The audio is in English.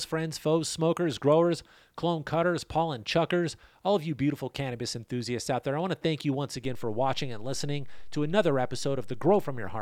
friends, foes, smokers, growers, clone cutters, pollen chuckers, all of you beautiful cannabis enthusiasts out there, I want to thank you once again for watching and listening to another episode of the Grow From Your Heart